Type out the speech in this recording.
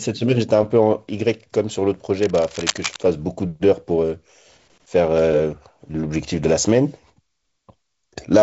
Cette semaine, j'étais un peu en Y comme sur l'autre projet. Bah, fallait que je fasse beaucoup d'heures pour euh, faire euh, l'objectif de la semaine. Là,